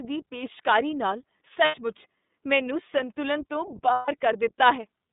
ਦੀ ਪੇਸ਼ਕਾਰੀ ਨਾਲ ਸੱਚਮੁੱਚ ਮੈਨੂੰ ਸੰਤੁਲਨ ਤੋਂ ਬਾਹਰ ਕਰ ਦਿੱਤਾ ਹੈ!